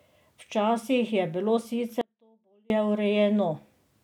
Včasih je bilo sicer bolje urejeno.